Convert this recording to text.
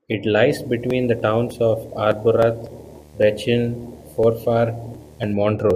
It lies between the towns of Arbroath, Brechin, Forfar and Montrose.